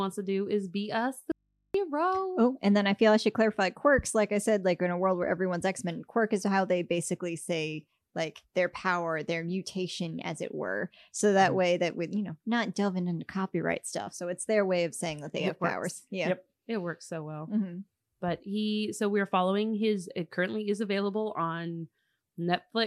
wants to do is be a Oh, and then I feel I should clarify quirks. Like I said, like in a world where everyone's X Men, quirk is how they basically say like their power, their mutation, as it were. So that mm-hmm. way that would, you know, not delving into copyright stuff. So it's their way of saying that they it have works. powers. Yeah. Yep. It works so well. Mm-hmm. But he, so we're following his, it currently is available on Netflix,